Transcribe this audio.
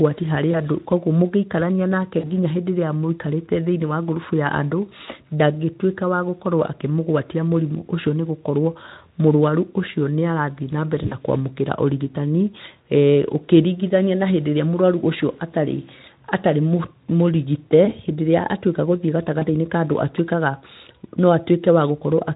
ũgwati harĩ andũ. Koguo mũngĩikarania nake nginya hĩndĩ ĩrĩa mũikarĩte ngurubu ya andũ, ndagĩtuĩka wa gũkorwo akĩmũgwatia mũrimũ ũcio, nĩ gũkorwo mũrwaru ũcio nĩ arathii na mbere kwamũkĩra ũrigitani, ũkĩringithania na hĩndĩ ĩrĩa mũrwaru ucio atarĩ mũrigĩte, hĩndĩ rĩrĩa atuĩka gũthiĩ gatagatĩ-inĩ ka andũ atuĩkaga no atukĩe wa gũkorwo